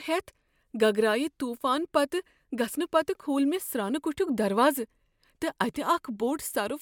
ہیتھ گگرایہ طوفان پتہٕ گژھنہٕ پتہٕ کھوٗل مےٚ سرٛانہٕ کٹھیُک دروازٕ تہٕ اتہ اکھ بوٚڑ سۄرف